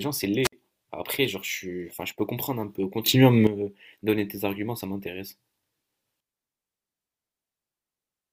gens, c'est laid. Après, genre, je suis, enfin, je peux comprendre un peu. Continue à me donner tes arguments, ça m'intéresse.